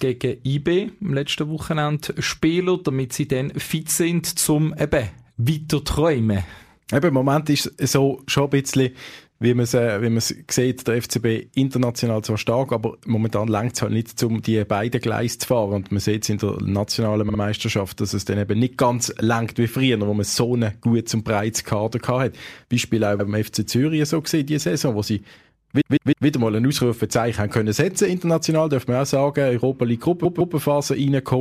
gegen IB im letzten Wochenende Spieler, damit sie dann fit sind, zum eben weiter träumen. Eben, Im Moment ist es so schon ein bisschen, wie man es wie sieht, der FCB international zwar stark, aber momentan längt es halt nicht, um die beiden Gleise zu fahren. Und man sieht es in der nationalen Meisterschaft, dass es dann eben nicht ganz längt wie früher, wo man so einen gutes und breites Kader hatte. Beispiel auch im FC Zürich so gesehen, diese Saison, wo sie wieder mal ein Ausrufezeichen können setzen international, darf man auch sagen, Europa League Gruppenphase reingekommen